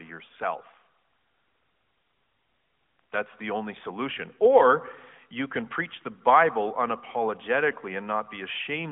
yourself. That's the only solution. Or you can preach the Bible unapologetically and not be ashamed